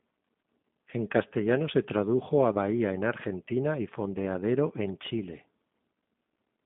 En castellano se tradujo a bahía en Argentina y fondeadero en Chile.